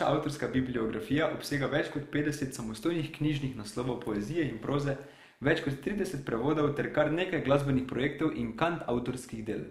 avtorska bibliografija obsega več kot petdeset samostojnih knjižnih naslovov poezije in proze, več kot trideset prevodov ter kar nekaj glasbenih projektov in kantavtorskih del.